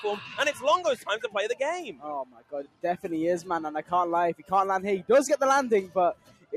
and it's Longo's time to play the game. Oh my god, it definitely is, man, and I can't lie, if he can't land here, he does get the landing, but